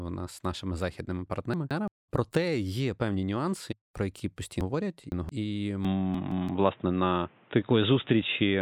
нас нашими західними партнерами. Проте є певні нюанси, про які постійно говорять, і власне на такої зустрічі е,